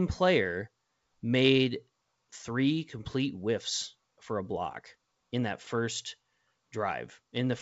player made three complete whiffs for a block in that first drive, in the